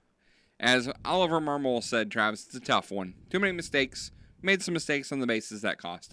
As Oliver Marmol said, Travis, it's a tough one. Too many mistakes. Made some mistakes on the bases that cost